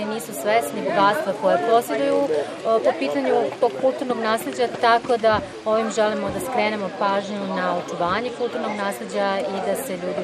i nisu svesni bogatstva koje posjeduju uh, po pitanju tog kulturnog nasljeđa, tako da ovim želimo da skrenemo pažnju na očuvanje kulturnog nasljeđa i da se ljudi